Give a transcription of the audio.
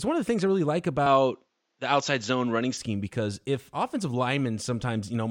It's one of the things I really like about the outside zone running scheme because if offensive linemen sometimes you know